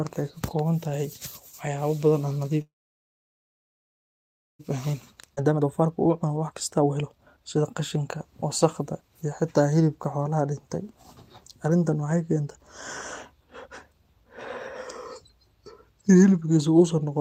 ay ka koobantahay waxyaabo badan oo aan nadiif ahayn, maadaama doofaarku uu cuno wax kasta oo uu helo sida qashinka, wasakhda iyo xitaa hilibka xoolaha dhintay. Arrintan waxay keentaa in hilibkiisu uusan noqon